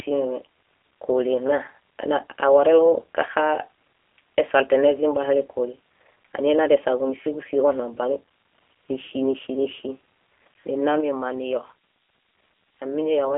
ísii, mem kóli nna awarelu kaxaesalte nezimbahale kóli. Añana desaḃu nísiġusii koɭãibalĩ, níxi, níxi, níxi ninamima niyo. Amiñayo